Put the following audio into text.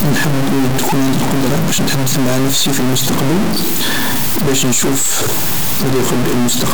نحب تكون عندي القدرة باش نتحدث مع نفسي في المستقبل باش نشوف ماذا يخبىء المستقبل.